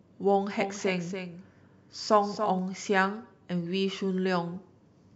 Wong Heck Sing Song Ong Siang and Wee Shoo Leong